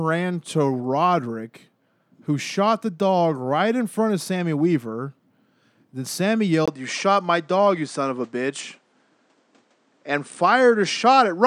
ran to Roderick, who shot the dog right in front of Sammy Weaver. Then Sammy yelled, You shot my dog, you son of a bitch, and fired a shot at